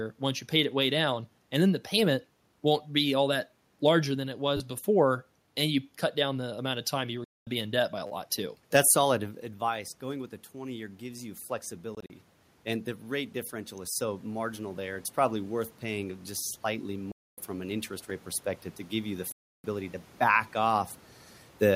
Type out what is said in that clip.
year once you paid it way down. And then the payment won't be all that larger than it was before and you cut down the amount of time you were be in debt by a lot too. That's solid advice. Going with a 20 year gives you flexibility. And the rate differential is so marginal there. It's probably worth paying just slightly more from an interest rate perspective to give you the flexibility to back off the